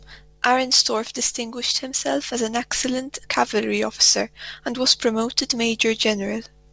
Arenstorff distinguished himself as an excellent cavalry officer and was promoted Major General.